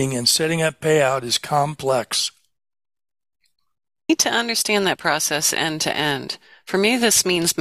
and setting up payout is complex. need to understand that process end to end. For me, this means